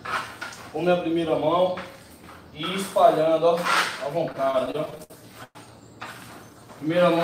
com a primeira mão e espalhando, ó, à vontade, ó. Primeira mão